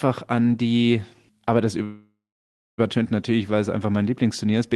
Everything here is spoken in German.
einfach an die, aber das übertönt natürlich, weil es einfach mein Lieblingsturnier ist,